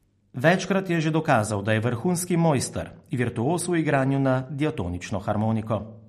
Večkrat je že dokazal, da je vrhunski mojster, virtuoz v igranju na diatonično harmoniko.